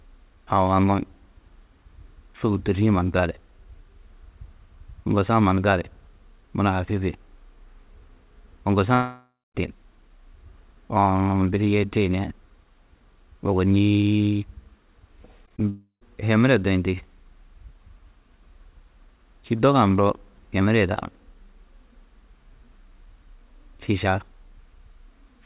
aũ haŋuũ su huturîe mannu gali, hoŋgosa-ã mannu gali, mura hafîfe, hoŋgosa-ã yihiti, uũ mbi yihiti ni ôwonni hemire duyundi, čîidi doga-ã muro hemire yidanú, šiša,